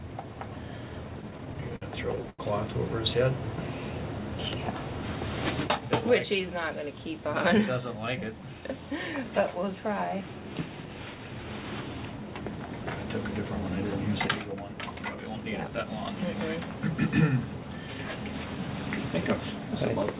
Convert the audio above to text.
You're gonna throw a cloth over his head. Which he's not gonna keep on, He doesn't like it. but we'll try. I took a different one. I didn't use the eagle one. Probably won't need it that long. Mm-hmm. I think I've- that's about the